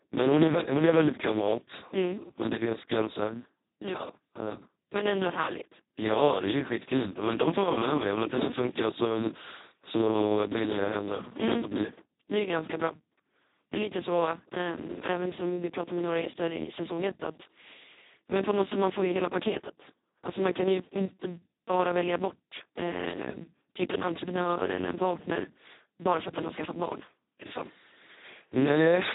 men hon är, hon är väldigt kavat. Mm. Men det finns gränser. Ja. ja. Men ändå härligt. Ja, det är ju skitkul. Men de får vara med mig. Om inte ja. det funkar så, så bailar jag hellre och mm. låter bli. Det är ju ganska bra. Det är lite så, um, även som vi pratade med några gäster i säsong ett, att men på något sätt man får ju hela paketet. Alltså man kan ju inte bara välja bort eh, typ en entreprenör eller en partner bara för att den har skaffat barn. Liksom. Nej,